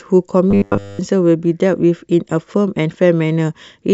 who commit offences will be dealt with in A firm and fair manner in